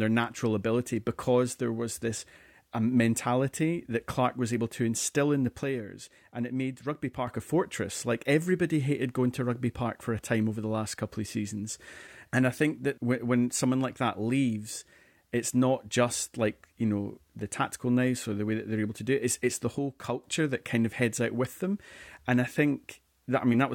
their natural ability because there was this um, mentality that Clarke was able to instill in the players, and it made Rugby Park a fortress. Like everybody hated going to Rugby Park for a time over the last couple of seasons, and I think that w- when someone like that leaves, it's not just like you know the tactical nous or the way that they're able to do it. It's it's the whole culture that kind of heads out with them, and I think that, I mean, that was